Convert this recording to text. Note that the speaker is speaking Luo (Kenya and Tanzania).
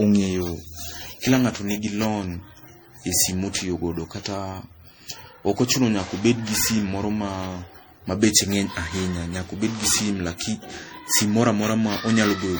ong'eyo kila ng'ato nigi lony e simo motiiyogodo. Kata ok ochuno nyaka obed gi simo moro ma beche ng'eny ahinya. Nyako bed gi simo. Simo moro amora ma onyalo goyo